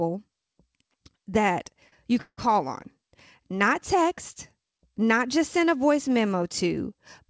that you call on? Not text, not just send a voice memo to,